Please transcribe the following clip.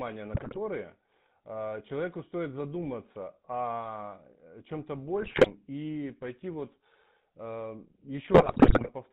внимание на которые, э, человеку стоит задуматься о чем-то большем и пойти вот, еще раз, наверное,